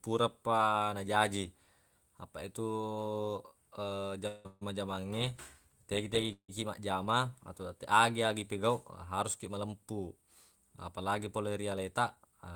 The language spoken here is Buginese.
lempureppa najaji, apaq yetu jama-jamangnge tegi-tegikiq majjama atau agi-agi ipegauq harus kiq malempu. Apalagi pole ri aletaq